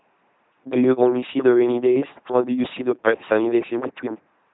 do you only see the rainy days or do you see the bright sunny days in between